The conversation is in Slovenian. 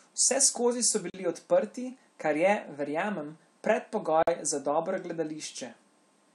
Vseskozi so bili odprti, kar je, verjamem, predpogoj za dobro gledališče.